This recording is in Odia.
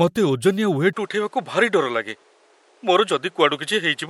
ମତେ ଓଜନିଆ ୱେଟ୍ ଉଠେଇବାକୁ ଭାରି ଡର ଲାଗେ । ମୋର ଯଦି କୁଆଡ଼ୁ କିଛି ହେଇଯିବ?